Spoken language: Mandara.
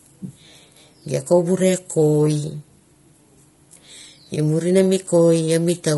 gai ko vure koi, ia mi ta